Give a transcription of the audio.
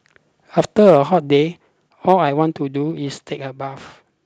after a hot day all I want to do is take a bath